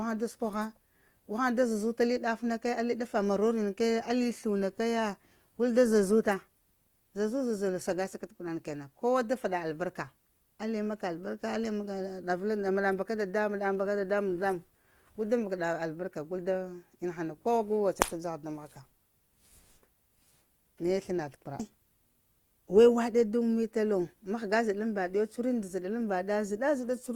haŋ da səkwagha, gu haŋ da zazu ali daf na kaya ali sləwu na kaya gul da zazuta, zazu zazal sagasa ka t’ qur'an kenan, kowa da faɗa albarka, allah yi maka albarka, allah yi maka albarka aɗa mbaka dada miya ada mbaka dada muŋ, gu da mbakaɗa albarka, gul da ina hana kowa gu wacata dzagha da mahga. Naye sləna t kur'ani wai waɗe da wumi talo mahga zəɗa laŋ mbaɗyo, cuhuri nda zəɗa zəɗa laŋ mbaɗa zəɗa-zəɗa